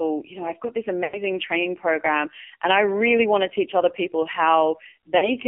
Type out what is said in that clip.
you know, I've got this amazing training program and I really want to teach other people how they